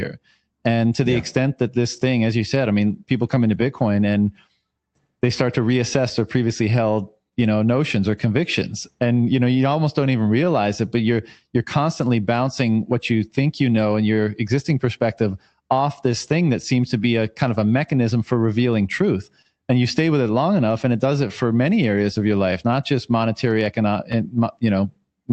here and to the yeah. extent that this thing as you said i mean people come into bitcoin and they start to reassess their previously held you know notions or convictions and you know you almost don't even realize it but you're you're constantly bouncing what you think you know and your existing perspective off this thing that seems to be a kind of a mechanism for revealing truth and you stay with it long enough and it does it for many areas of your life not just monetary economic you know